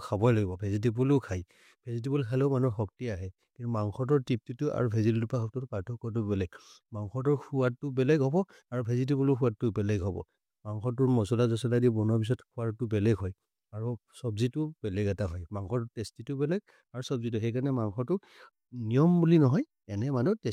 खब लग। वेगेतब्ले हो खै। वेगेतब्ले खल हो मनु हक्ति अहे। मन्घो तु तिप् तुतु अरो वेगेतब्ले तु पतु पतु बेलेग्। मन्घो तु खुअ तुतु बेलेग् होबो, अरो वेगेतब्ले तु खुअ तुतु बेलेग् होबो। मन्घो तु मसोल जस दैदे, बोनो अबिसत् खुअ तुतु बेलेग् होइ। अरो सब्जितु बेलेग् अत होइ। मन्घो तु तेस्ति तुतु बेलेग्। अरो सब्जितु एकने मन्घो तु नियम् मुलि नहि। एने मनु